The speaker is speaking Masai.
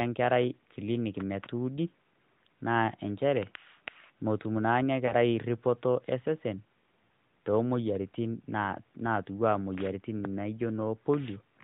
enkerai kilinik metuudi, naa injere metum naa ina kerai eripito esesen toomoyiatin natiu aa moyiaritin naijo noo polio,